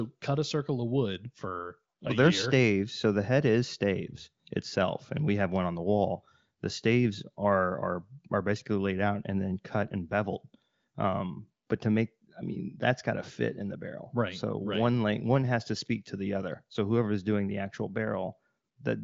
cut a circle of wood for. Well, they're staves, so the head is staves itself, and we have one on the wall. The staves are are are basically laid out and then cut and beveled. Um, but to make I mean, that's got to fit in the barrel. Right. So right. one length one has to speak to the other. So whoever is doing the actual barrel the, the